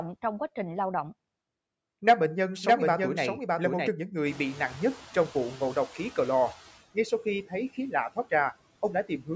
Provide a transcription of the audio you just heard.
trong quá trình lao động. Nam bệnh nhân 63 tuổi này là một trong những người bị nặng nhất trong vụ ngộ độc khí clo. Ngay sau khi thấy khí lạ thoát ra, ông đã tìm hướng